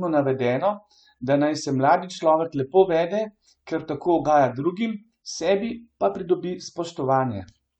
navedeno, da naj se mladi človek lepo vede, ker tako ugaja drugim, sebi pa pridobi spoštovanje.